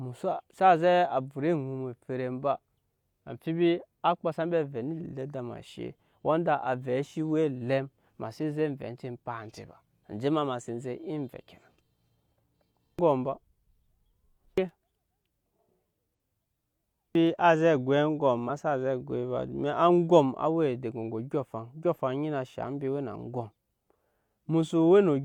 mu sa xsa zɛ vut eŋu mu eferem ba amfibi á kpasa mbi avɛ ne elɛdama eshe wanda avɛ cii we elɛm ma xsen zɛ vɛ enje empa nje ba anje ma sen zɛ iya vɛ kenan domin aŋgɔm á we daga eŋgo odyɔŋ afaŋ, odyɔŋ afaŋ eni naa shaŋ mbi we na aŋgɔm, emu soo we no